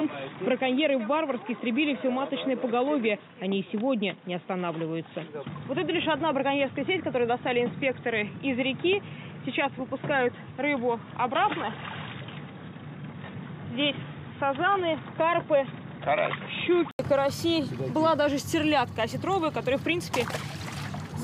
Браконьеры варварски истребили все маточное поголовье. Они и сегодня не останавливаются. Вот это лишь одна браконьерская сеть, которую достали инспекторы из реки. Сейчас выпускают рыбу обратно. Здесь сазаны, карпы, Карась. щуки, караси. Была даже стерлядка осетровая, которые, в принципе,